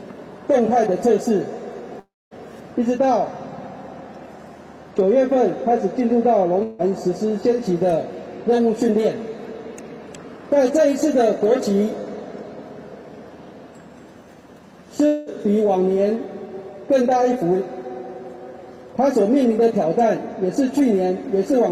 动态的测试，一直到九月份开始进入到龙潭实施先级的任务训练。在这一次的国旗是比往年更大一幅，它所面临的挑战也是去年也是往